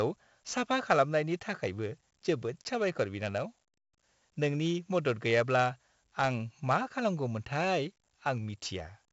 साफा खालामनायनि थाखायबो जोबोद साबायखर, बिनानाव! नोंनि मदद गैयाब्ला आं मा खालामगौमोनथाय, आ मिथिया!